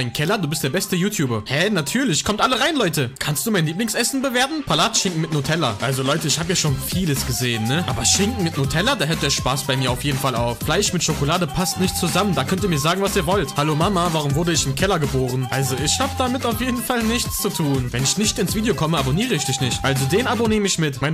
deinen Keller? Du bist der beste YouTuber. Hä, natürlich. Kommt alle rein, Leute. Kannst du mein Lieblingsessen bewerten? Palatschinken mit Nutella. Also, Leute, ich habe ja schon vieles gesehen, ne? Aber Schinken mit Nutella, da hätte der Spaß bei mir auf jeden Fall auf. Fleisch mit Schokolade passt nicht zusammen. Da könnt ihr mir sagen, was ihr wollt. Hallo Mama, warum wurde ich im Keller geboren? Also, ich habe damit auf jeden Fall nichts zu tun. Wenn ich nicht ins Video komme, abonniere ich dich nicht. Also, den abonniere ich mit. Mein